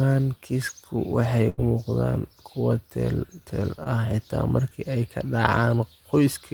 kiisaska waxay u muuqdaan kuwo teel-teel ah, xitaa marka ay ka dhacaan qoysaska